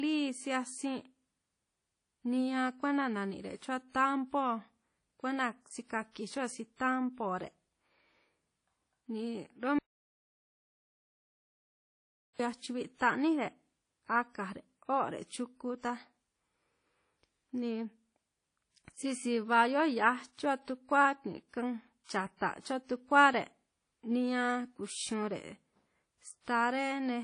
lí si'hiaj sin' niñan kwenta na'nin' re' chuhua tambo, kwenta si ka kíj chuhua si tambo re' ni ro'min 'hiaj chu'bbi ta'ní re', akaj re' o' re' chuku ta ni sisi ba hio'ó hiaj chuhua tukuat nin', ka'anj chata' chuhua tukua re' niñan kuxunj re' staré nej